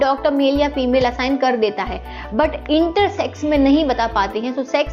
doctor male या female assign कर देता है बट इंटरसेक्स में नहीं बता पाते हैं सो सेक्स